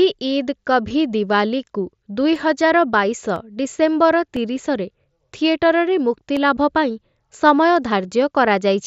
ଈଦ୍ କଭି ଦିୱାଲୀ'କୁ ଦୁଇହଜାର ବାଇଶ ଡିସେମ୍ବର ତିରିଶରେ ଥିଏଟରରେ ମୁକ୍ତିଲାଭ ପାଇଁ ସମୟ ଧାର୍ଯ୍ୟ କରାଯାଇଛି